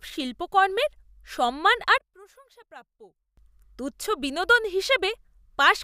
শিল্পকর্মের সম্মান আর প্রশংসা প্রাপ্য, তুচ্ছ বিনোদন হিসেবে পাশ